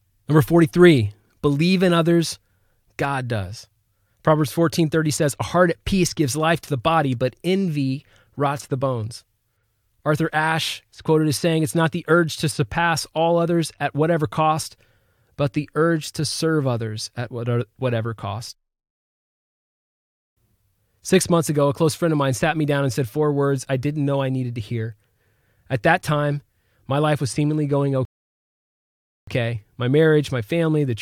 Number 43, believe in others, God does. Proverbs 14:30 says, "A heart at peace gives life to the body, but envy rots the bones." Arthur Ashe is quoted as saying, "It's not the urge to surpass all others at whatever cost, but the urge to serve others at whatever cost." Six months ago, a close friend of mine sat me down and said four words I didn't know I needed to hear. At that time, my life was seemingly going okay. My marriage, my family, the